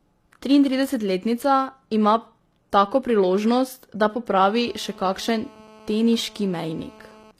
Triintridesetletnica ima tako priložnost, da popravi še kakšen teniški mejnik.